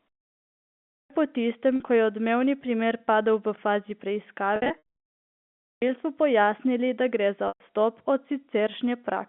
po tistem, ko je odmevni primer padel v fazi preiskave, tožilstvu pojasnili, da gre za odstop od siceršnje